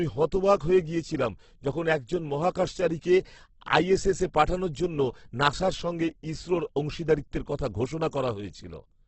হতবাক হয়ে গিয়েছিলাম যখন একজন মহাকাশচারীকে আইএসএসে পাঠানোর জন্য নাসার সঙ্গে ইসরোর অংশীদারিত্বের কথা ঘোষণা করা হয়েছিল!